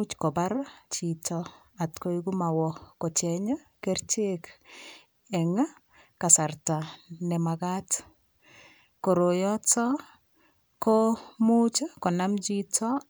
kobar chito atkoikomawo kocheny kerchek eng kasarta nemakat koroyoto ko much konam chito